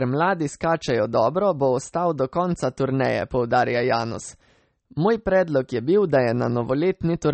mladi skačejo dobro, bo ostal do konca turneje, poudarja Janus: "Moj predlog je bil, da je na novoletni